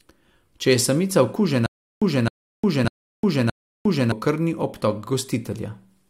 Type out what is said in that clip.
Če je samica okužena, v krvni obtok gostitelja.